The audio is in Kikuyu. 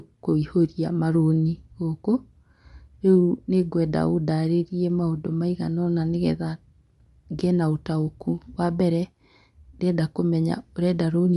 kũihũria marũni gũkũ rĩu nĩngwenda ũndarĩrie maũndũ maigana ona nĩgetha ngĩe na ũtaũku, wa mbere ndĩrenda kũmenya urenda rũni